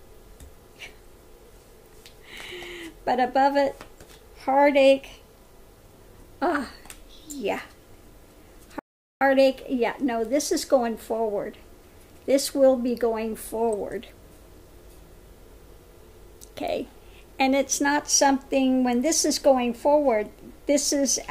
but above it, heartache. Ah, yeah. Heartache, yeah. No, this is going forward. This will be going forward. Okay. And it's not something, when this is going forward, this is out of